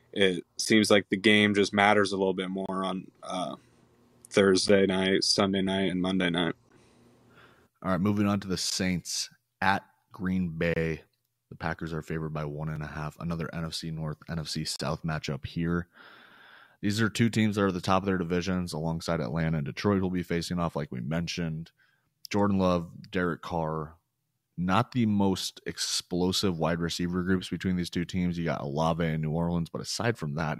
It seems like the game just matters a little bit more on uh, Thursday night, Sunday night, and Monday night. All right, moving on to the Saints at Green Bay. The Packers are favored by one and a half. Another NFC North, NFC South matchup here. These are two teams that are at the top of their divisions alongside Atlanta and Detroit will be facing off, like we mentioned. Jordan Love, Derek Carr, not the most explosive wide receiver groups between these two teams. You got Olave in New Orleans, but aside from that,